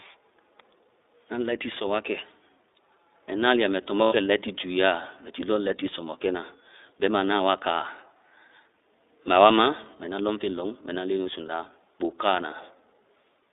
Ŋna lɛiti sɔ wakɛ. And ŋna lia mɛ tɔmbɔkɛ lɛiti juyɛ a. Mɛ ti lɔ lɛiti sɔ bɔ kɛna bɛma na wa kaa. Mɛ a wa ma mɛ lɔŋfeŋ lɔŋ. Mbɛ ŋna leŋnu suŋda kpokana.